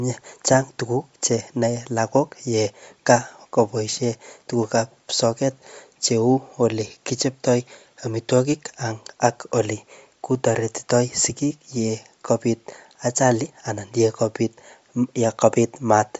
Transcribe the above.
komye chang tuguk chenoe lagok yekoboishen tuguk ab soketcheu ole kichopto amitwokik ak elekitoretito sigiik yekabit achali yonkabit maat